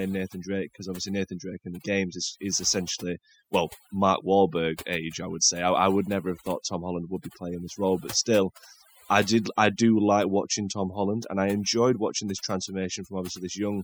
Nathan Drake because obviously Nathan Drake in the games is is essentially well Mark Wahlberg age. I would say I, I would never have thought Tom Holland would be playing this role, but still. I did I do like watching Tom Holland and I enjoyed watching this transformation from obviously this young